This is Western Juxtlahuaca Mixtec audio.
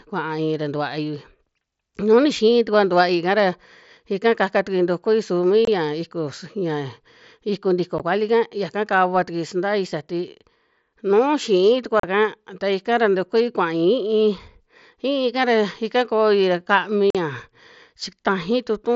kuai ra ntuvai, nu nixii tukua tukuai'ka ra ika kaka tukui ntukui su mii ya iku s ya iku ntiko kualika, yaka kava tukui suntai satai nuu xii tukua'ka, ta ika ra ntukui kuai i'ín, i'ínka ra ika koi ra kamiia chi tajai tu'utu,